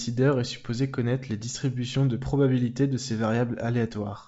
décideur est supposé connaître les distributions de probabilités de ces variables aléatoires.